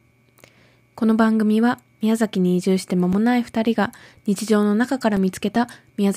この番組は宮崎に移住して間もない2人が日常の中から見つけた宮